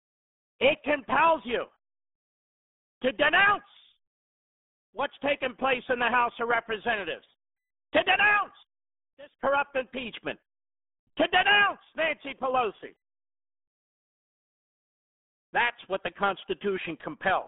It compels you to denounce what's taken place in the House of Representatives, to denounce this corrupt impeachment, to denounce Nancy Pelosi. That's what the Constitution compels.